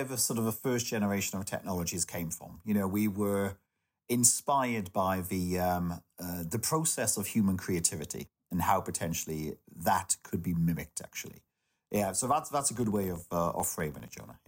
the sort of the first generation of technologies came from. You know, we were inspired by the um, uh, the process of human creativity and how potentially that could be mimicked actually yeah, so that's that's a good way of uh, of framing it, Jonah.